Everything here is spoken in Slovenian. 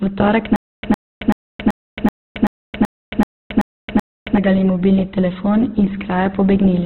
V torek iztrgali mobilni telefon in s kraja pobegnili.